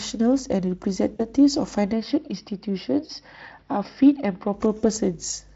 professionals and representatives of financial institutions are fit and proper persons